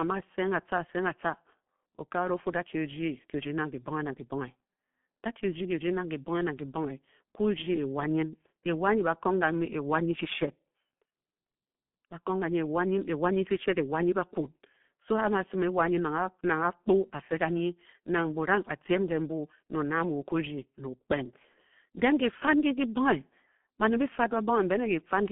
a-mu a-seng a-tca, a-seng atca okagara o-fu dachi rdi kirding nang kibonghe nang kibonghe dachi rdi kirding nang kibonghe nang kibonghe. Kwu rdi ewa nyin ewa anyi ba kong ganyi ewa nyi sheshed. ba kong ganyi ewa nyin, ewa nyyi sheshed ewa nyi bakwud so a mu a-sim ewa nyin, nang a, nang akpu a-fe ganyi nang burang a-tiem kembyi ne oned amubo-kwu rdi ne o-kpen den kifad nkin kibonghe baned kifad ba bonghe mbe ne kifad nki